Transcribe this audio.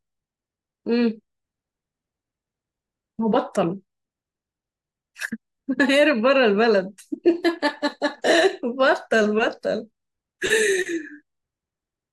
امم مبطل هرب بره البلد بطل بطل